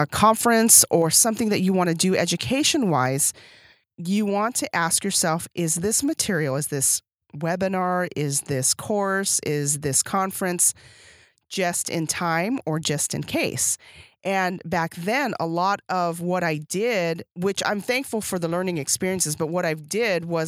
conference or something that you want to do education wise, you want to ask yourself is this material, is this webinar, is this course, is this conference just in time or just in case? And back then, a lot of what I did, which I'm thankful for the learning experiences, but what I did was